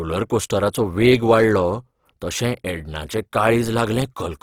roller कोस्टराचो वेग वाडलो तशें एडनाचें काळीज लागलें